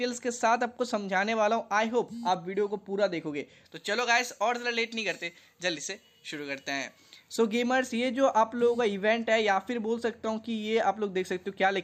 details के साथ आपको समझाने वाला हूँ आई होप आप वीडियो को पूरा देखोगे तो चलो गाइस और ज़रा लेट नहीं करते जल्दी से शुरू करते हैं सो गेमर्स ये जो आप लोगों का इवेंट है या फिर बोल सकता हूँ कि ये आप लोग देख सकते हो क्या लिखा